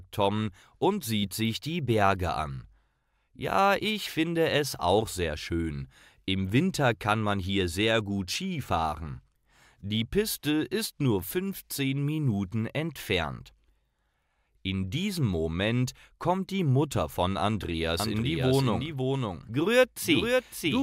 Tom und sieht sich die Berge an. Ja, ich finde es auch sehr schön. Im Winter kann man hier sehr gut Ski fahren. Die Piste ist nur 15 Minuten entfernt. In diesem Moment kommt die Mutter von Andreas in die Wohnung. Grüezi, du